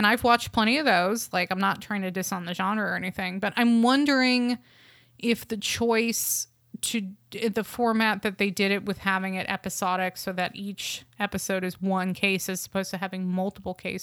I've watched plenty of those. Like, I'm not trying to diss on the genre or anything, but I'm wondering if the choice to the format that they did it with having it episodic so that each episode is one case as opposed to having multiple